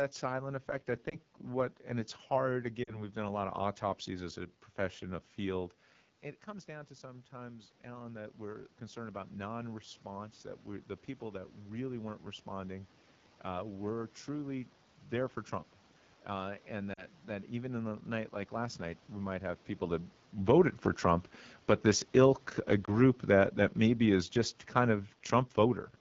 that silent effect. I think what, and it's hard. Again, we've done a lot of autopsies as a profession, a field, it comes down to sometimes, Alan, that we're concerned about non-response. That we the people that really weren't responding uh, were truly there for Trump, uh, and that that even in a night like last night, we might have people that voted for Trump, but this ilk, a group that that maybe is just kind of Trump voter,